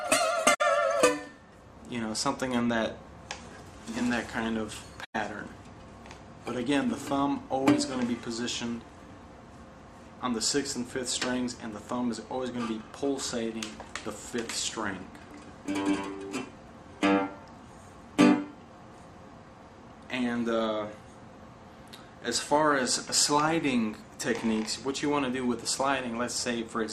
You know, something in that, in that kind of pattern. But again, the thumb always going to be positioned on the sixth and fifth strings, and the thumb is always going to be pulsating the fifth string. And uh, as far as sliding techniques, what you want to do with the sliding, let's say for